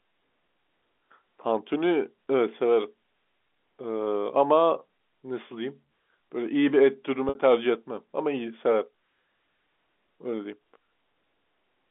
tantuni evet severim. Ee, ama nasıl diyeyim? Böyle iyi bir et dürüme tercih etmem. Ama iyi severim. Öyle diyeyim.